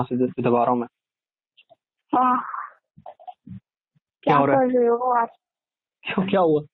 से दबा रहा हूँ मैं हाँ क्या हो रहा है क्यों क्या हुआ